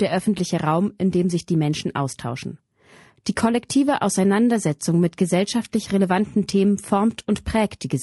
der öffentliche Raum, in dem sich die Menschen austauschen. Die kollektive Auseinandersetzung mit gesellschaftlich relevanten Themen formt und prägt die